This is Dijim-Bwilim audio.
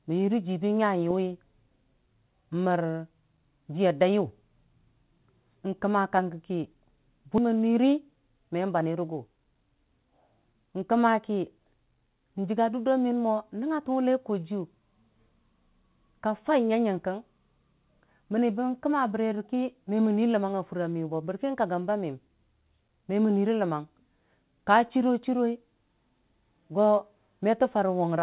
mən yʊre ji bən nya yʊwi mər jiya daiyʊ n'kəmma kang kəki mənnirə, mən banyi rəgʊ n'komma ki jiiga dunda miyən mo nəngnga tən wʊlai a kojiiyʊ ka fai nyəng yingə mənni bən kəmma bərerə ki me mon nyi ləmmang a furə yamiyʊ bo bərki kakəm ba miyəm me mənnyi rə ləmmang a furə ya miyʊ bo bərkən kokgəmba miyəm me mənyi ləmmang ka chiro chiroi go metə farə wʊrang